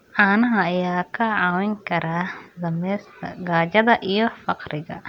Caanaha ayaa kaa caawin kara dhimista gaajada iyo faqriga.